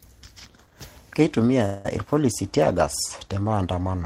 Keitumia irpolisi teagas te maandamano.